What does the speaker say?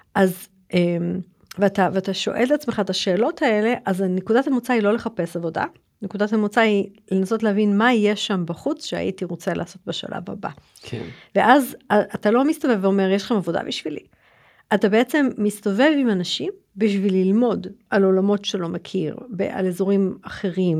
אז אמ, ואתה, ואתה שואל את עצמך את השאלות האלה, אז נקודת המוצא היא לא לחפש עבודה, נקודת המוצא היא לנסות להבין מה יש שם בחוץ שהייתי רוצה לעשות בשלב הבא. כן. ואז אה, אתה לא מסתובב ואומר, יש לכם עבודה בשבילי. אתה בעצם מסתובב עם אנשים בשביל ללמוד על עולמות שלא מכיר, על אזורים אחרים,